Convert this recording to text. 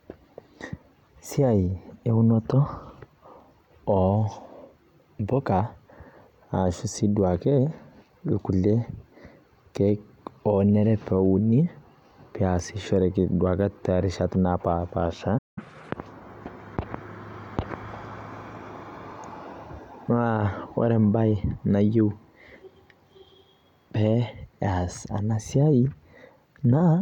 Esiai eunoto oo mboka ashu siiduake irkulie kiek oomiri peuni peasishoreki duake toorishat napaasha. Naa ore embae nayieu pee eas ena siai naa